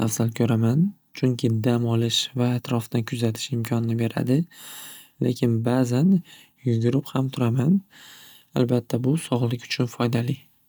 afzal ko'raman chunki dam olish va atrofni kuzatish imkonini beradi lekin ba'zan yugurib ham turaman albatta bu sog'lik uchun foydali.